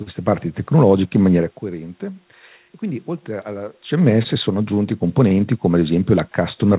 queste parti tecnologiche in maniera coerente e quindi oltre alla CMS sono aggiunti componenti come ad esempio la Customer